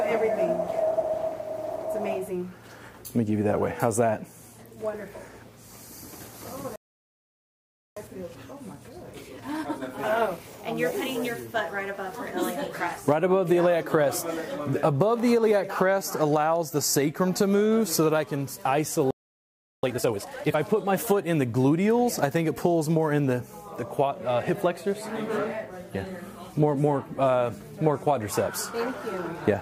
everything. It's amazing. Let me give you that way. How's that? Wonderful. Oh, oh, my Oh, and you're putting your foot right above her iliac crest. Right above the iliac crest. Above the iliac crest allows the sacrum to move so that I can isolate the psoas. If I put my foot in the gluteals, I think it pulls more in the, the quad, uh, hip flexors. Yeah. More, more, uh, more quadriceps. Thank you.